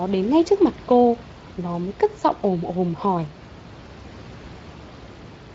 đến ngay trước mặt cô. Nó mới cất giọng ồm ồm hỏi.